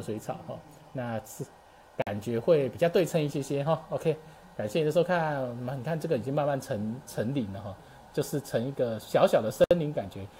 水草哈，那是感觉会比较对称一些些哈。OK，感谢您的收看。我你看这个已经慢慢成成林了哈，就是成一个小小的森林感觉。